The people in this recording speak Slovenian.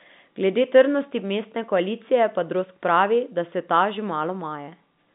Glede trdnosti mestne koalicije pa Drozg pravi, da se ta že malo maje.